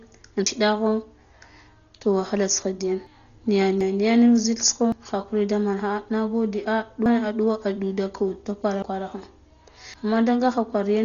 inta shiɗakho to khalas da yan niya niya niya nuf zilta ko khakuri da mangha ah nagode ah ɗuwane aɗuwan a ɗudako da kwar kwarakha amma da kha kwar